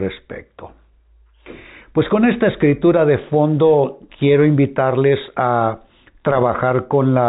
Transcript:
respecto. Pues con esta escritura de fondo quiero invitarles a trabajar con